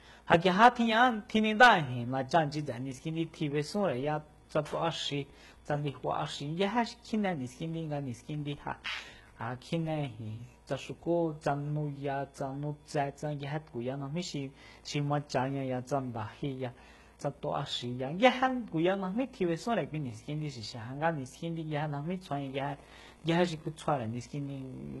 Ja k'ia ja tjiña'á tjininda nachanchi tse'e niskindi tjib'esúnreya tsa tu'axi tsa ndifa axi nguije xi kjine niskindi nga niskindi ja kjine ijin tsa ruku tsa nuya tsa nutse tsa nguije tkuya najmí xi machañaya tsa ndaje tsa tu'axiya nguije tkuya najmí tjinb'esunre kui niskindi xixi ja nga niskindi nguije najmí tsjuaña nguije xi ku tsjuare niskindi